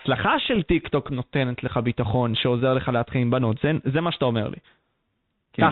ההצלחה של טיק טוק נותנת לך ביטחון שעוזר לך להתחיל עם בנות, זה, זה מה שאתה אומר לי. כן.